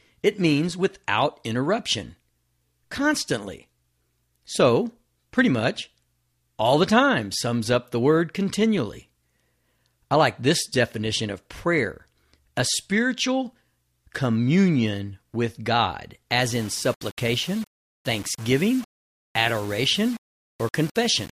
It means without interruption, constantly. So, pretty much, all the time sums up the word continually. I like this definition of prayer a spiritual communion with God, as in supplication, thanksgiving, adoration, or confession.